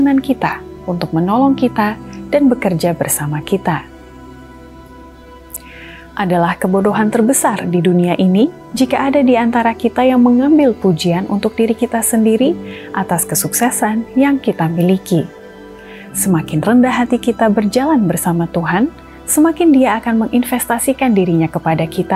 kanan kita untuk menolong kita dan bekerja bersama kita adalah kebodohan terbesar di dunia ini jika ada di antara kita yang mengambil pujian untuk diri kita sendiri atas kesuksesan yang kita miliki. Semakin rendah hati kita berjalan bersama Tuhan, semakin Dia akan menginvestasikan dirinya kepada kita